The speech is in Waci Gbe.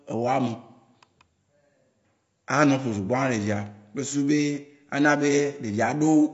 ewɔa me axa nɔ ƒo zogbɔa ne ɖevia kple susu be, ana be ɖevia aɖo